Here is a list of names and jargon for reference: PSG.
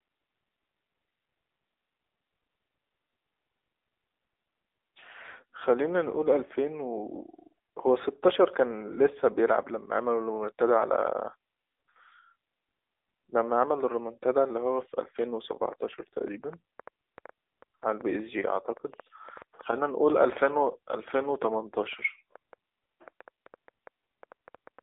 خلينا نقول 2000 و... هو 16 كان لسه بيلعب لما عمل الريمونتادا على لما عمل الريمونتادا اللي هو في 2017 تقريبا على البي اس جي أعتقد خلينا نقول 2000 و... 2018